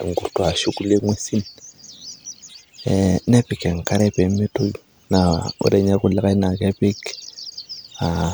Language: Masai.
enkurto ashu kulie ng'uesin. Nepik enkare pee metoyu naa kore nye kulikai naa kepik